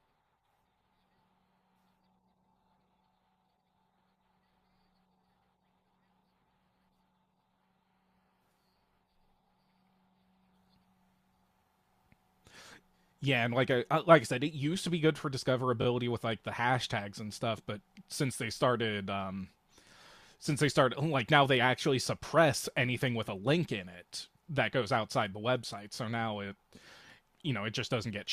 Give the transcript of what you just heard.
Yeah, and like I uh, like I said, it used to be good for discoverability with like the hashtags and stuff, but since they started um since they started like now they actually suppress anything with a link in it that goes outside the website. So now it you know, it just doesn't get